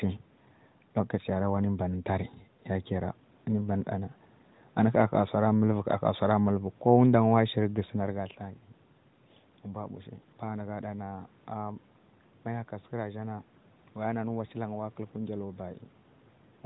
lokaciyara wani mbani ntari yakira wani mbani ɗana ani ɦaɦa ani ɦaɦa wsara mǝllǝvi kowundwanyi wa shiri gǝssi narǝ gha tla nǝ mba ɓushi pa nǝgha ɗana ahm maya ka sǝghǝ razjana waya nan kwachilangyi waa kǝlǝwhu ngyaloba e, wa